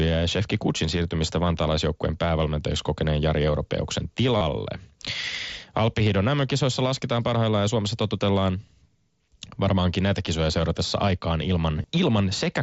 ja Shefki Kutsin siirtymistä vantaalaisjoukkueen päävalmentajaksi kokeneen Jari Europeuksen tilalle. Alppihidon nämökisoissa lasketaan parhaillaan ja Suomessa totutellaan varmaankin näitä kisoja seuratessa aikaan ilman, ilman sekä